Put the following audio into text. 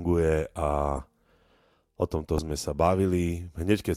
funguje a o tomto sme sa bavili. Hneď keď